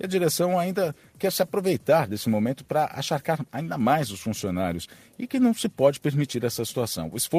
e a direção ainda quer se aproveitar desse momento para acharcar ainda mais os funcionários e que não se pode permitir essa situação. O esforço